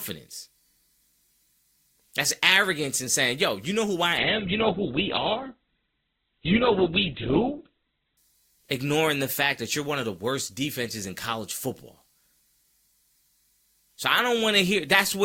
confidence. That's arrogance and saying, "Yo, you know who I am? You know who we are?" You know what we do? Ignoring the fact that you're one of the worst defenses in college football. So I don't want to hear that's what